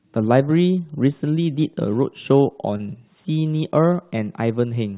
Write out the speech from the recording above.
the library recently did a roadshow on Xi Ni Er and Ivan Heng